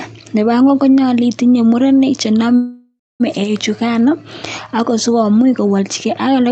nebo agwan konyolu itinye murenik chenome eikchukan oo ako sikomuch kowalchige ak